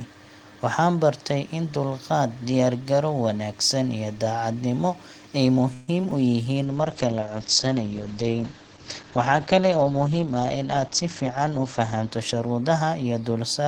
Waxaan bartay in dulqaad, diyaar garow wanaagsan, iyo daacadnimo ay muhiim yihiin marka la codsanayo deyn. Waxaa kale oo muhiim ah in aad si fiican u fahamto shuruudaha iyo dulsaarka